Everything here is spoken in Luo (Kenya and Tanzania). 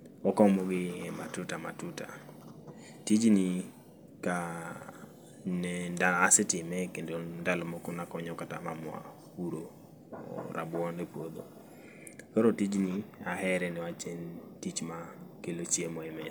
okomo gi e matuta matuta. Tijni ka nenda asetime kendo ndalo moko nakonyo kata mamwa puro rabuon e puodho. Koro tijni ahere niwach en tich ma kelo chiemo e mesa.